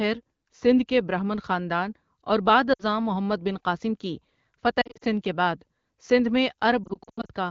سندھ کے برہمن خاندان اور بعد ازاں محمد بن قاسم کی فتح سندھ کے بعد سندھ میں عرب حکومت کا